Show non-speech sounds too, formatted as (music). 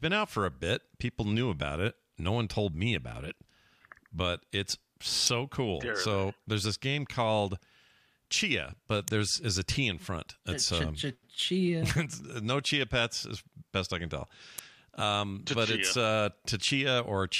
been out for a bit. People knew about it. No one told me about it, but it's so cool. Dear so man. there's this game called Chia, but there's is a T in front. It's um, Chia. (laughs) Uh, no Chia pets, as best I can tell. Um, but it's uh, Tchia or